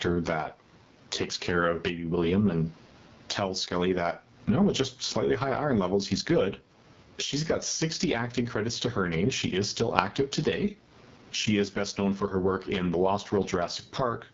that takes care of baby William and tells Scully that, no, with just slightly high iron levels, he's good. She's got 60 acting credits to her name. She is still active today. She is best known for her work in The Lost World Jurassic Park,